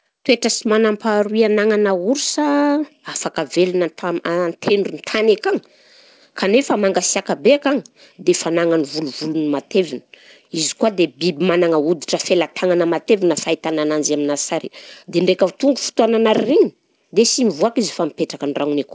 Toetra sy manam-paharoy ananagna orsa afaka velogna an- an-tendrony tany akagny kanefa mangatsiaka be akagny dia fananany volovolony matevina, izy koa dia biby managna hoditra felan-tagnana matevina fahitana ananjy amina sary dia ndraika tonga fotoagnana ririnina dia tsy mivoaka izy fa mipetraka an-tragnony akao